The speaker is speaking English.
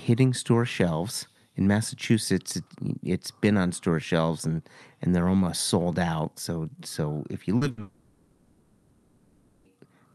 hitting store shelves in Massachusetts. It, has been on store shelves and and they're almost sold out. So so if you live in